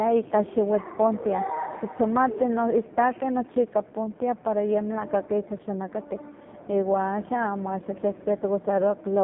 ka xiwitl pontia, tzotzon mati no istakeh nochi ika pontia, para ye melahka kisa xonakatih, iwa axan amo axan tle kipia tikusarowah